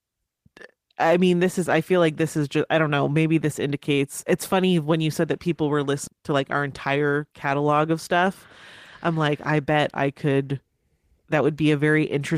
I mean, this is, I feel like this is just, I don't know, maybe this indicates. It's funny when you said that people were listening to like our entire catalog of stuff. I'm like, I bet I could, that would be a very interesting